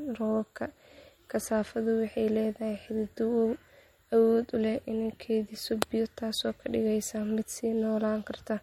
dhirta. Kasaafada waxay leedahay xididdo aan aad u qoto-dheerayn, taasoo ka dhigaysa inay si sahlan uga